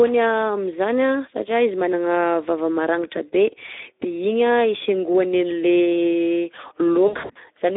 ataony am'zany anh satria izy managna vava maragnitra be de igny anh hisaingohany an'lay laoka, zany